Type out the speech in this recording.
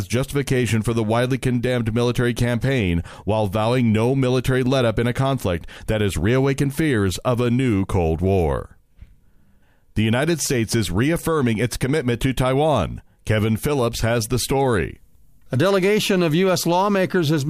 justification for the widely condemned military campaign while vowing no military letup in a conflict that has reawakened fears of a new Cold War. The United States is reaffirming its commitment to Taiwan. Kevin Phillips has the story. A delegation of U.S. lawmakers has